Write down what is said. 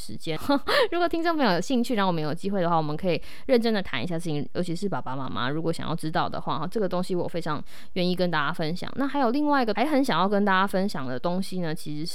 时间。如果听众朋友有兴趣，然后我们有机会的话，我们可以认真的谈一下事情，尤其是爸爸妈妈如果想要知道的话，哈，这个东西我非常愿意跟大家分享。那还有另外一个还很想要跟大家分享的东西呢，其实